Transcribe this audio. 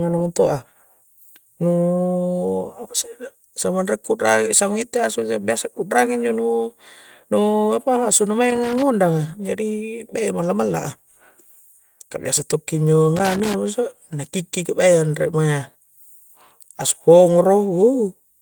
nganu muto'a, nu' apa isse' do', samang re' ku rai' sangitte asua' sa biasa ku'rangi injo' nu' nu' apa nu' asu maeng na ngondanga, jadi' be' malla-malla'a kah biasa to' ki injo' nganu biase' na kikki'i beh' ya anre'mo ya asu pongoro' uh'